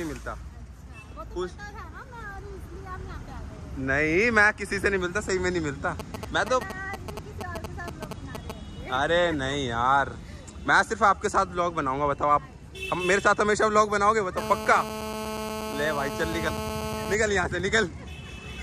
मिलता उस... तो नहीं मैं किसी से नहीं मिलता सही में नहीं मिलता मैं तो अरे नहीं यार मैं सिर्फ आपके साथ ब्लॉग बनाऊंगा बताओ आप हम मेरे साथ हमेशा ब्लॉग बनाओगे बताओ पक्का ले भाई चल निकल निकल यहाँ से निकल